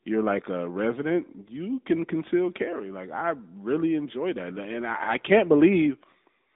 you're like a resident, you can conceal carry. Like, I really enjoy that. And I, I can't believe